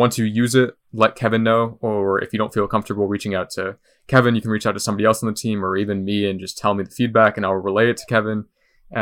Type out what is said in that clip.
once you use it, let Kevin know, or if you don't feel comfortable reaching out to Kevin, you can reach out to somebody else on the team or even me and just tell me the feedback, and I'll relay it to Kevin